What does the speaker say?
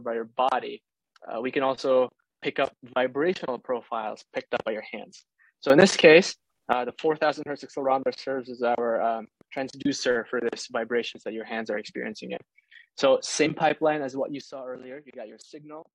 by your body, uh, we can also pick up vibrational profiles picked up by your hands. So in this case, uh, the 4000 hertz accelerometer serves as our um, transducer for this vibrations that your hands are experiencing it. So same pipeline as what you saw earlier, you got your signal,